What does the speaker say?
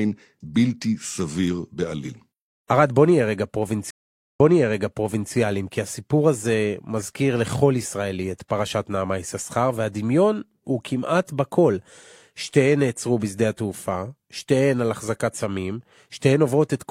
בלתי סביר בעליל. ערד, בוא נהיה רגע פרובינציאליים, כי הסיפור הזה מזכיר לכל ישראלי את פרשת נעמה יששכר, והדמיון הוא כמעט בכל. שתיהן נעצרו בשדה התעופה, שתיהן על החזקת סמים, שתיהן עוברות את